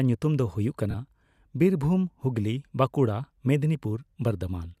ᱧᱩᱛᱩᱢ ᱫᱚ ᱦᱩᱭᱩᱜ ᱠᱟᱱᱟ ᱵᱤᱨᱵᱷᱩᱢ ᱦᱩᱜᱞᱤ ᱵᱟᱠᱩᱲᱟ ᱢᱮᱫᱽᱱᱤᱯᱩᱨ ᱵᱚᱨᱫᱷᱚᱢᱟᱱ ᱾